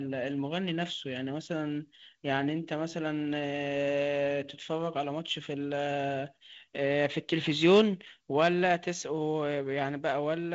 ال- المغني نفسه يعني مثلا يعني انت مثلا آه، تتفرج على ماتش في ال- آه، في التلفزيون ولا تسقه يعني بقى ولا